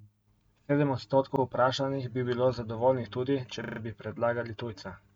Sedem odstotkov vprašanih bi bilo zadovoljnih tudi, če bi predlagali tujca.